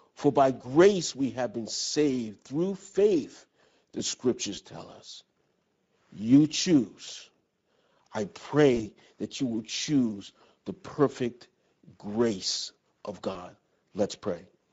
For by grace we have been saved through faith, the scriptures tell us. You choose. I pray that you will choose the perfect grace of God. Let's pray.